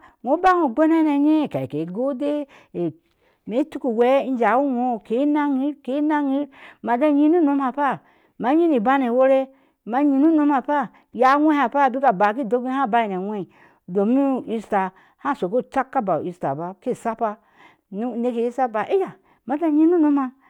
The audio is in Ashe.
wobawo ogbeŋ haneŋayee kai ke gode me tuk uwe injawi enyo ke naŋyir ke naŋyir mate yi nu nomba fa ma yi ni iban a wore ma yini i nomba fa ma yi ni ibana wore ma yini inomba fa ya a aɔwehafa bik a baki dɔɔki hahai. na aŋwe domin easta haa shɔɔ ko cak ka baa eastaba ke sapa nu nuke eye sha oya ba maje ayin nu unobe